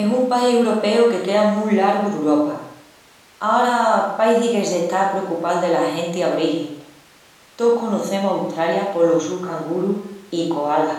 un país uropeu que quea mu largu d'Uropa. Ara paici que s’está a precupal dela genti aborigin. Tous conocemus Australia polos sus cangurus i koalas,